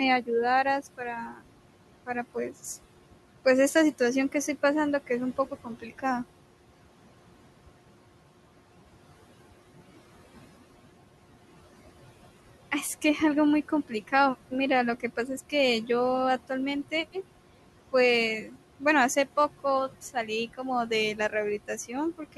me ayudaras para, para pues, pues esta situación que estoy pasando que es un poco complicada. Es que es algo muy complicado. Mira, lo que pasa es que yo actualmente, pues, bueno, hace poco salí como de la rehabilitación porque